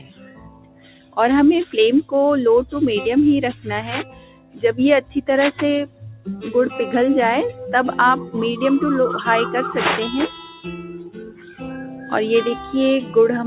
है और हमें फ्लेम को लो टू मीडियम ही रखना है जब ये अच्छी तरह से गुड़ पिघल जाए तब आप मीडियम टू लो हाई कर सकते हैं और ये देखिए गुड़